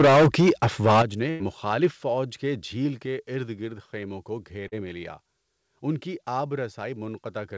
راؤ کی افواج نے، مخالف فوج کے جھیل کے ارد گرد خیموں کو گھیرے میں لیا، ان کی آب رسائی منطقع کر